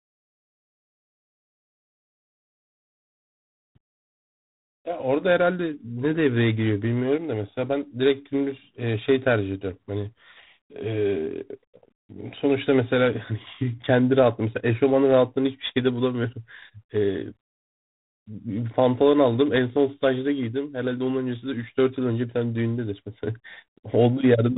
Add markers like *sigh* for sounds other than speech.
Ya orada herhalde ne devreye giriyor bilmiyorum da mesela ben direkt gündüz e, şey tercih ediyorum. Hani Ee, sonuçta mesela yani *laughs* kendi rahatlığım mesela eşofmanın rahatlığını hiçbir şeyde bulamıyorum. *laughs* Ee, bir pantolon aldım en son stajda giydim. Herhalde onun öncesi de 3-4 yıl önce bir tane düğündedir mesela. *laughs* Olduğu yerde de